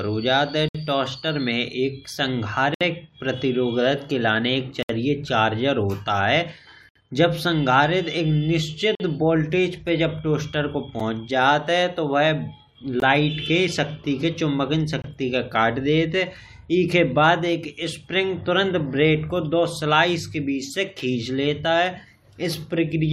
करो जात है। टोस्टर में एक उपभोक्ता प्रतिरोधक के लाने के लिए चार्जर गर्म है। जब संघरित एक निश्चित वोल्टेज पर जब टोस्टर को पहुंच जाता है। तो वाह लाइट के शक्ति के चुम्बकन शक्ति के कट देत है। एके खराब एक स्प्रिंग तुरंट ब्रेड को दो स्लाइस के बीच से खींच लेता है। इस प्रक्रिया